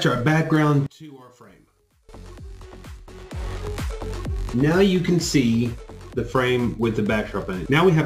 our background to our frame. Now you can see the frame with the backdrop in it. Now we have